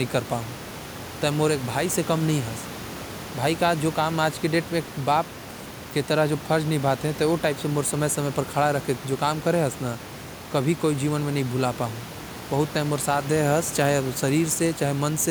हवे। तै मोर भाई समान हस, बाप जैसा अपन फ़र्ज़ ला निभाये हस। हमेशा मोके साथ देहे हस-चाहे